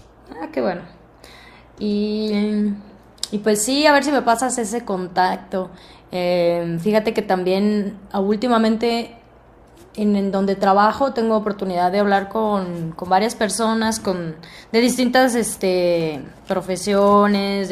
Ah, qué bueno. Y, y pues sí, a ver si me pasas ese contacto. Eh, fíjate que también ah, últimamente en, en donde trabajo tengo oportunidad de hablar con, con varias personas con, de distintas este, profesiones,